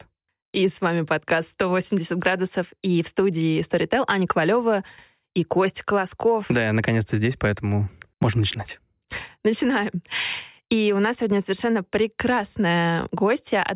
И с вами подкаст 180 градусов. И в студии Storytel Аня Ковалева и Костя Колосков. Да, я наконец-то здесь, поэтому можем начинать. Начинаем. И у нас сегодня совершенно прекрасная гостья